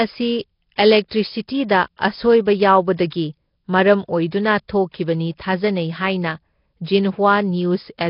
ꯑꯁꯤ ꯏꯂꯦꯛꯇ꯭ꯔꯤꯁꯤꯇꯤꯗ ꯑꯁꯣꯢꯕ ꯌꯥꯎꯕꯗꯒꯤ ꯃꯔꯝ ꯑꯣꯏꯗꯨꯅ ꯊꯣꯛꯈꯤꯕꯅꯤ ꯊꯥꯖꯅꯩ ꯍꯥꯢꯅ ꯖꯤꯟꯍ꯭ꯋꯥ ꯅ꯭ꯌꯨꯖ